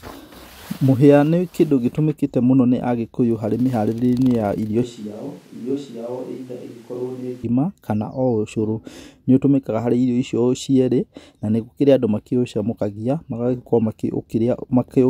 Mũhĩa nĩ kĩndũ gĩtumĩkĩte mũno nĩ Agĩkũyũ harĩ mĩharĩrĩe ya irio ciao, irio ciao [cs either ĩgĩkorwo nĩ ngima kana ũcũrũ. Nĩ ũtũmĩkaga harĩ irio icio cierĩ, na nĩ gũkĩrĩ andũ maũcamũkagia magagĩkorwo ma kĩ